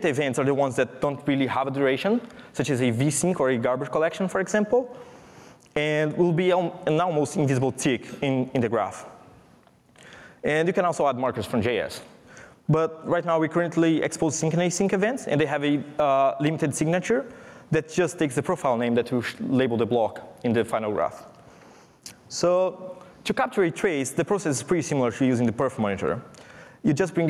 events are the ones that don't really have a duration, such as a vsync or a garbage collection, for example, and will be an almost invisible tick in, in the graph. And you can also add markers from JS. But right now, we currently expose sync and async events, and they have a uh, limited signature that just takes the profile name that we label the block in the final graph. So to capture a trace, the process is pretty similar to using the perf monitor. You just bring